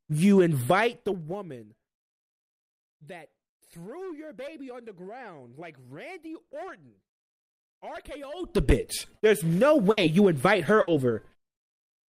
you invite the woman that threw your baby on the ground like Randy Orton RKO'd the bitch. There's no way you invite her over